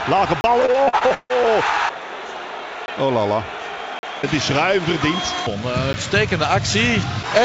Lage bal. Oh, lala. Oh, Het is ruim verdiend. Een eh, uitstekende actie.